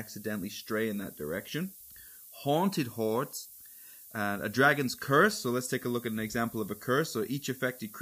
accidentally stray in that direction. Haunted Hoards, and a dragon's curse. So let's take a look at an example of a curse. So each affected